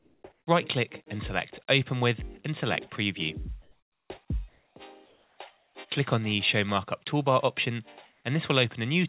right click and select Open With and select Preview. Click on the Show Markup Toolbar option and this will open a new